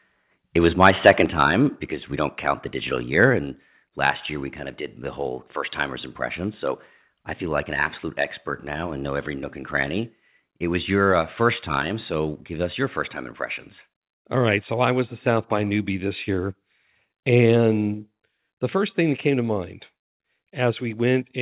It was my second time because we don't count the digital year, and last year we kind of did the whole first timers impression. So I feel like an absolute expert now and know every nook and cranny. It was your uh, first time, so give us your first time impressions. All right, so I was the South by newbie this year, and the first thing that came to mind as we went